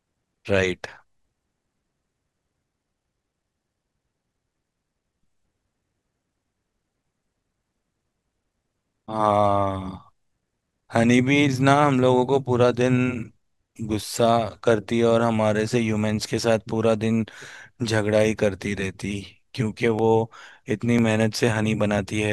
right हाँ हनी बीज ना हम लोगों को पूरा दिन गुस्सा करती है और हमारे से ह्यूमंस के साथ पूरा दिन झगड़ा ही करती रहती क्योंकि वो इतनी मेहनत से हनी बनाती है